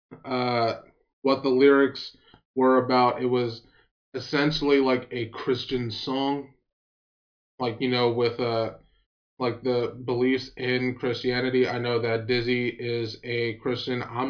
uh, what the lyrics were about, it was essentially like a Christian song, like you know with uh like the beliefs in Christianity. I know that Dizzy is a Christian. I'm